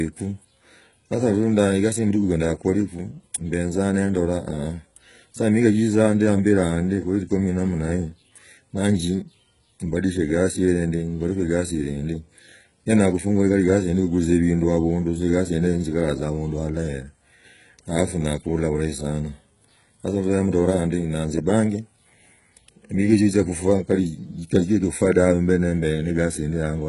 sasa eyasi go budiki nyaa ngoleku, mbenza ne ndaloku aa, sa emaka tsisanga ambeli and nekoli tsa namna hiyo na nji embadilishi egasi hiya ndi, enyoleko egasi indi ye nyala kungula egasi ya kugulusia ebindu abandu agalsi yenzigala tza abandu alahera halafu nyala khuula bulohi sana nya nzibange emika tsio kufwa nikali tsiokufwa dabi mbi na mbele ne yasi ene ango